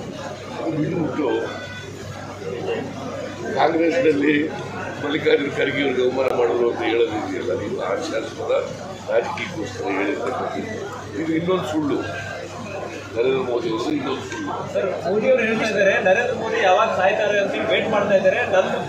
ಬಿಟ್ಟು ಕಾಂಗ್ರೆಸ್ನಲ್ಲಿ ಮಲ್ಲಿಕಾರ್ಜುನ ಖರ್ಗೆ ಅವರು ಅವಮಾನ ಮಾಡಿದ್ರು ಅಂತ ಹೇಳೋದಿದೆಯಲ್ಲ ನೀವು ಆ ಶಾಸಕರ ರಾಜಕೀಯಕ್ಕೋಸ್ಕರ ಹೇಳಿರ್ತಕ್ಕಂಥದ್ದು ಇದು ಇನ್ನೊಂದು ಸುಳ್ಳು ನರೇಂದ್ರ ಮೋದಿ ಅವರು ಇನ್ನೊಂದು ಸುಳ್ಳು ಮೋದಿ ಅವರು ಹೇಳ್ತಾ ಇದ್ದಾರೆ ನರೇಂದ್ರ ಮೋದಿ ಯಾವಾಗ ಸಾಯ್ತಾರೆ ಅಂತ ವೇಟ್ ಮಾಡ್ತಾ ಇದ್ದಾರೆ ನನ್ನ